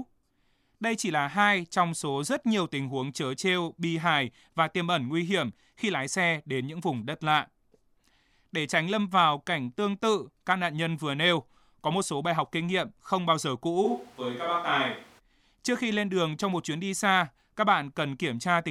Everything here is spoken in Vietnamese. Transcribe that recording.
Đây chỉ là hai trong số rất nhiều tình huống chớ trêu, bi hài và tiềm ẩn nguy hiểm khi lái xe đến những vùng đất lạ. Để tránh lâm vào cảnh tương tự các nạn nhân vừa nêu, có một số bài học kinh nghiệm không bao giờ cũ với các bác tài. Trước khi lên đường trong một chuyến đi xa, các bạn cần kiểm tra tình